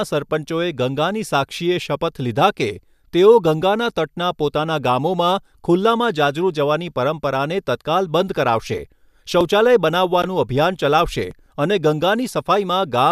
સરપંચોએ ગંગાની સાક્ષીએ શપથ લીધા કે, તેઓ ગંગાના તટના પોતાના ગામોમાં ખૂલ્લામાં જાજરૂ જવાની પંરપરાને તત્કાલ બંધ કરાવશે, શૌચાલય બનાવવાનું અભિયાન ચલાવશે અને ગંગાની સફાઈમાં ગામ